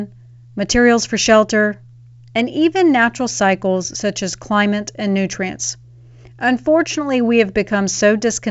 materials for shelter, and even natural cycles such as climate and nutrients. Unfortunately, we have become so disconnected